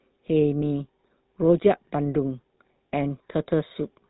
Hae Mee Rojak Bandung and Turtle Soup